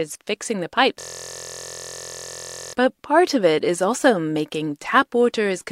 is fixing the pipes But part of it is also making tap water as